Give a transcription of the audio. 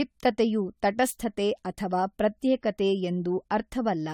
ಅಲಿಪ್ತತೆಯು ತಟಸ್ಥತೆ ಅಥವಾ ಪ್ರತ್ಯೇಕತೆ ಎಂದು ಅರ್ಥವಲ್ಲ.